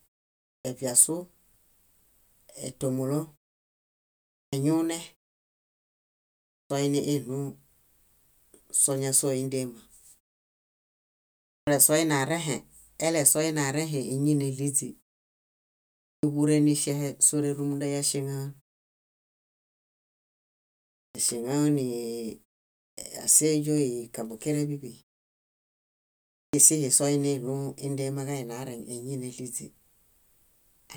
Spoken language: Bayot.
eviasu, étomolo, eñuune soiniiɭũũ sóñasoindema. Kolesoinearẽhe, elesoinearẽhe éñineɭiźi. Íġure niŝahe sórerumunda yáŝeŋaon, yáŝeŋaoni, áseźoi, kambukere bíḃi. Íisihi soiniɭũũwa índema kainiareŋ éñineɭiźi